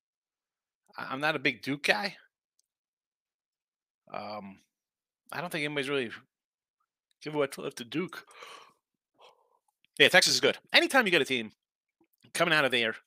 I'm not a big Duke guy, um, I don't think anybody's really Give what's left to Duke. Yeah, Texas is good. Anytime you get a team coming out of their